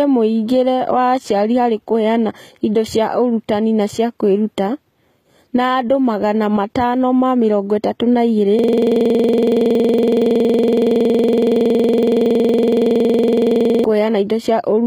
mũingĩre wa aciari harĩ kũheana indo cia ũrutani na cia kwĩruta, na andũ 532 kũheana indo cia